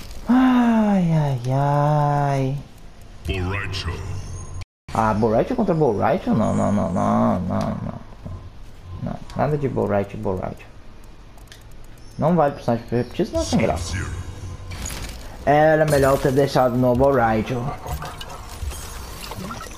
Ai, ai, ai Borracho. Ah, Borracho é contra Borracho? Não, não, não, não, não, não, não. Nada de Borracho, Borracho não vale precisar de repetir, senão sem graça. Era melhor ter deixado no override.